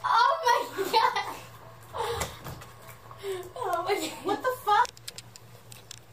What the fuck?